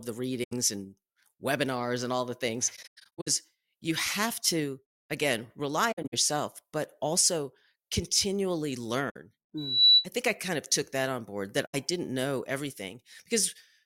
the readings and webinars and all the things was you have to again rely on yourself, but also continually learn. Mm. I think I kind of took that on board that I didn't know everything because